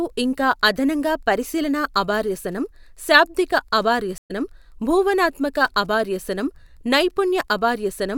ఇంకా అదనంగా పరిశీలనా అబార్యసనం, శాబ్దిక అబార్యసనం, భూవనాత్మక అబార్యసనం, నైపుణ్య అబార్యసనం